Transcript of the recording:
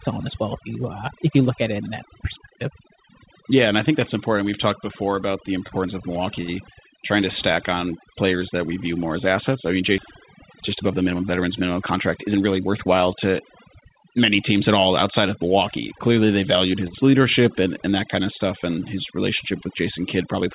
own as well if you uh if you look at it in that perspective yeah, and I think that's important. We've talked before about the importance of Milwaukee trying to stack on players that we view more as assets. I mean, Jason just above the minimum veterans minimum contract, isn't really worthwhile to many teams at all outside of Milwaukee. Clearly, they valued his leadership and, and that kind of stuff, and his relationship with Jason Kidd probably